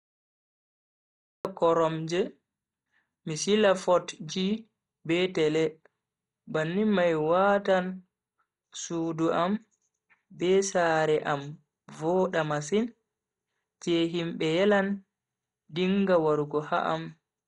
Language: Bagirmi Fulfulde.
koromje, mi sila fotji be tele. bannin mai watan sudu am be sare am vooda masin, je himbe yelan dinga warugo ha am